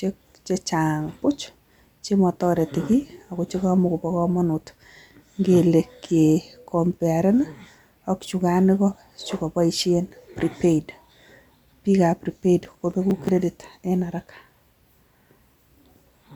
chechang buch, chemotoretii kiiy ako chemoboo komonut. Ingionien ak chukan ikoo chukoboishien prepaid biikab prepaid kobegu credit en haraka